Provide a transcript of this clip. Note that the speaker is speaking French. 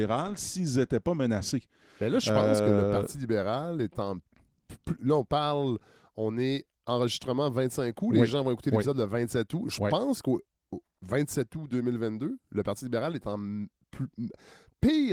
libéral, s'ils n'étaient pas menacés. Ben là, je pense que le euh, Parti libéral est en. Là, on parle, on est enregistrement 25 août. Les gens vont écouter l'épisode de 27 août. Je pense qu'au 27 août 2022, le Parti libéral est en pire